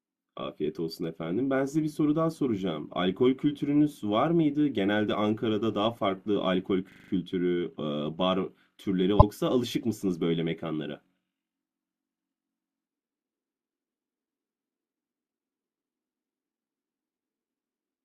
Afiyet olsun efendim. Ben size bir soru daha soracağım. Alkol kültürünüz var mıydı? Genelde Ankara'da daha farklı alkol kültürü, e, bar türleri Yoksa alışık mısınız böyle mekanlara?